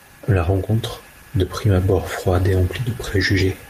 La rencontre, de prime abord froide et emplie de préjugés,